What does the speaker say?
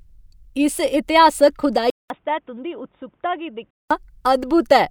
इस इतिहासक खुदाई आस्तै तुं'दी उत्सुकता गी दिक्खना अद्भुत ऐ!